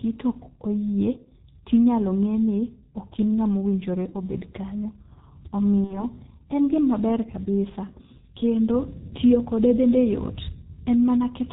to koki ok oyie, tinyalo ng'e ni ok in ng'ama owinjore obed kanyo. Omiyo en gimaber kabisa. Kendo ,tiyo kode bende yot. En mana keto